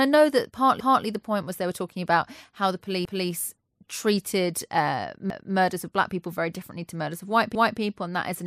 I know that partly the point was they were talking about how the police treated uh, murders of black people very differently to murders of white people, and that is an